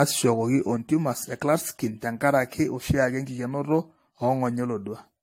naisishokoki ontumors eKlatskin tenkaraki oshiake enkikenoto oong'onyo olodua.